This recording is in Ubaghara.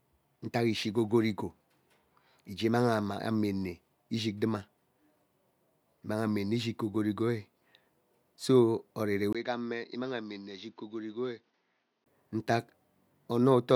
ntak ishi gee ogorigo igee nnanghema ama ene ishig ruma immag ama ene ishighe ogorighe so oriri we igham me imanghi ame enee shig gee ogorigoa ntak ono we atee